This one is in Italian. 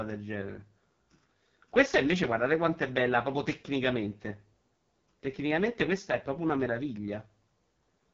del genere? Questa invece, guardate quanto è bella, proprio tecnicamente. Tecnicamente questa è proprio una meraviglia.